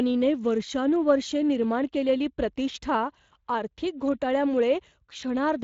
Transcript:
कंपनीने वर्षानुवर्षे निर्माण केलेली प्रतिष्ठा आर्थिक घोटाळ्यामुळे क्षणार्धात